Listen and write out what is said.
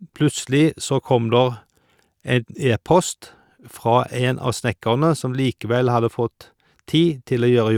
Plutselig så kom der en e-post fra en av snekkerne, som likevel hadde fått tid til å gjøre